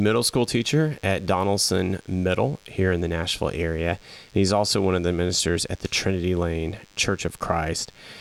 middle school teacher at Donelson Middle here in the Nashville area. He's also one of the ministers at the Trinity Lane Church of Christ.